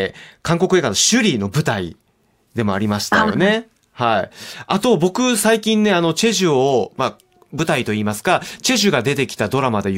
で韓国映画の「シュリー」の舞台でもありましたよね。はい、あと僕最近ねあのチェジュを、まあ、舞台と言いますかチェジュが出てきたドラマで